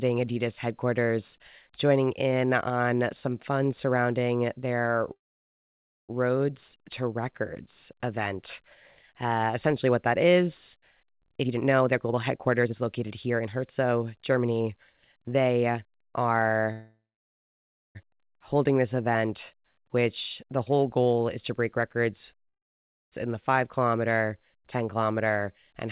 Adidas headquarters, joining in on some fun surrounding their Roads to Records event. Uh, essentially, what that is, if you didn't know, their global headquarters is located here in Herzog, Germany. They are holding this event, which the whole goal is to break records in the five kilometer, 10 kilometer, and